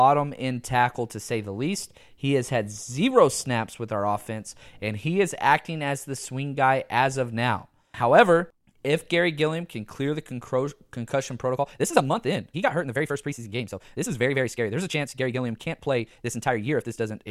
bottom end tackle, to say the least. He has had zero snaps with our offense, and he is acting as the swing guy as of now. However, if Gary Gilliam can clear the concro- concussion protocol, this is a month in. He got hurt in the very first preseason game, so this is very very scary. There's a chance Gary Gilliam can't play this entire year if this doesn't if